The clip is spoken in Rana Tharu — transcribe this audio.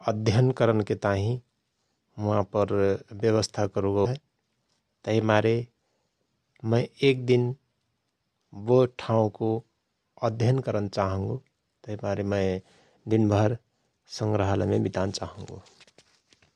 अध्ययन करनके ताहिँ हुआंपर व्यवस्था करोगओ हय । तहि मारे मए एक दिन बो ठाउँको अध्ययन करन चाहंगो । तहिमारे मय दिन भर संग्राहलयमे वितान चाहंगो ।